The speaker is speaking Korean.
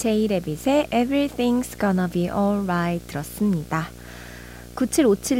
제이 레빗의 Everything's gonna be alright 들었습니다. 9757님.